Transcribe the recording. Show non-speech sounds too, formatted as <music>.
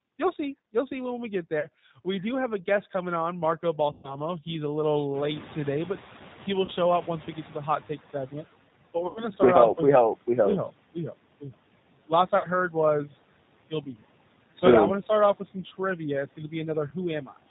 you'll see, you'll see when we get there. We do have a guest coming on, Marco Balsamo. He's a little late today, but he will show up once we get to the hot take segment. But we're gonna start we off. Hope, with, we hope. We hope. We hope. We hope. We hope. Last I heard was he'll be here. But Soon. I want to start off with some trivia. It's going to be another "Who Am I." <sighs>